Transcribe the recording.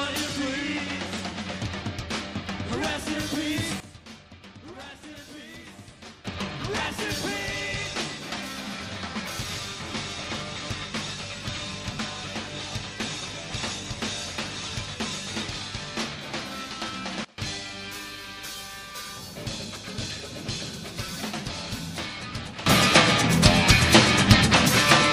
you please. Rest in peace. Rest in peace. Rest in peace.